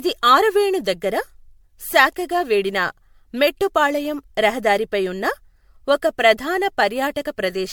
ఇది ఆరవేణు దగ్గర శాఖగా వీడిన మెట్టుపాళయం రహదారిపై ఉన్న ఒక ప్రధాన పర్యాటక ప్రదేశం.